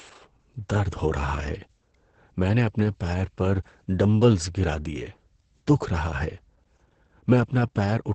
درد ہو رہا ہے۔ میں نے اپنے پیر پر ڈمبلز گرا دیے، دُکھ رہا ہے۔ میں اپنا پیر